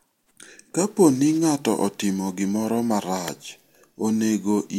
Ka po ni ng'ato otimo gimoro marach, onego